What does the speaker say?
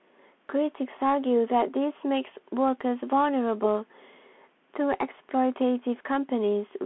critics argue that this makes workers vulnerable to exploitative companies